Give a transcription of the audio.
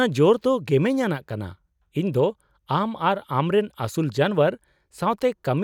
ᱡᱳᱨ ᱫᱚ ᱜᱮᱢᱮᱧ ᱟᱱᱟᱜ ᱠᱟᱱᱟ ! ᱤᱧ ᱫᱚ ᱟᱢ ᱟᱨ ᱟᱢᱨᱮᱱ ᱟᱹᱥᱩᱞ ᱡᱟᱱᱣᱟᱨ ᱥᱟᱶᱛᱮ ᱠᱟᱹᱢᱤ